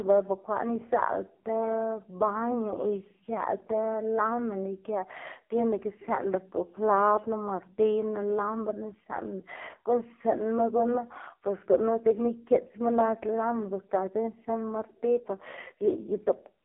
bela bukwaꞌn izalá ti baño o ikëꞌlá ti lamina ikëꞌlá tiene que zën klabna, martiyna, lamrna zënlá guꞌnnstsiꞌnma gunu bos gunu dzekna ikiꞌts las lamina bos ga dzekna zënma martiy pa idoꞌpkiaꞌ